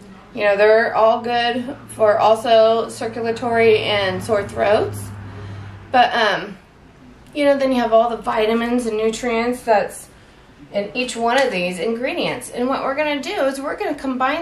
you know, they're all good for also circulatory and sore throats. But, um, you know, then you have all the vitamins and nutrients that's in each one of these ingredients. And what we're going to do is we're going to combine